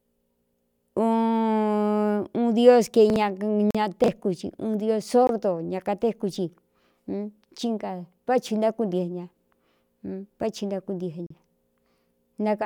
u uun diós ke ñaña téku i uun dio sordo ña katéku chi sí na vá thi ntákúntiēe ña vá hi nákunie ña ntákaꞌan